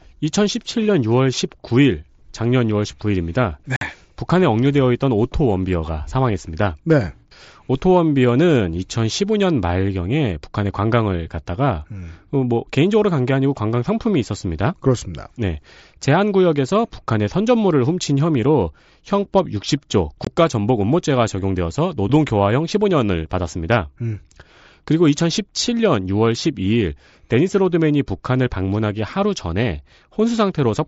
2017년 6월 19일, 작년 6월 19일입니다. 네. 북한에 억류되어 있던 오토 원비어가 사망했습니다. 네. 오토 원비어는 2015년 말경에 북한에 관광을 갔다가 음. 어, 뭐 개인적으로 간 게 아니고 관광 상품이 있었습니다. 그렇습니다. 네. 제한 구역에서 북한의 선전물을 훔친 혐의로 형법 60조 국가전복 음모죄가 적용되어서 노동 교화형 15년을 받았습니다. 음. 그리고 2017년 6월 12일 데니스 로드맨이 북한을 방문하기 하루 전에 혼수 상태로